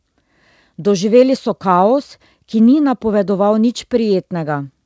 Doživeli so kaos, ki ni napovedoval nič prijetnega.